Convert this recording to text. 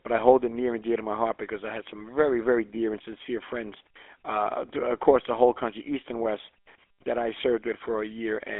but I hold it near and dear to my heart because I had some very, very dear and sincere friends uh, across the whole country, east and west, that I served with for a year.